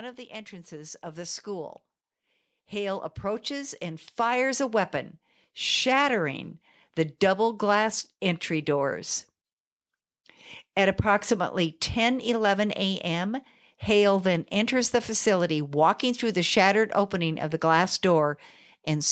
of the entrances of the school. Hale approaches and fires a weapon, shattering the double glass entry doors. At approximately 10:11 a.m., Hale then enters the facility walking through the shattered opening of the glass door and